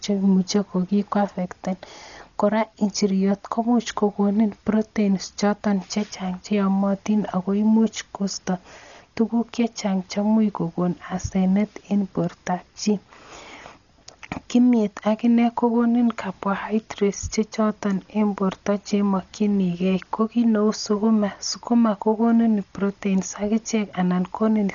che imuche ko ki kwafectan, kora injiriot komuch kokoni proteins choton che chang che yomotin ako imuch koisto tukuk che chang chemuch kokon asenet en bortab chi, kimyet akine kokonin carbohydrates chechoton en borta che mokchinikei, ko kiit neu sukuma, sukuma kokoni proteins akichek anan konin